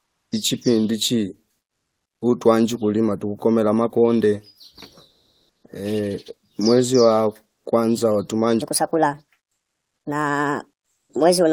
ichikindi chi kutwa nji kulima tuku kolomela makonde ehh mwezi wa kwanza uto manji kusakula na mwezi uno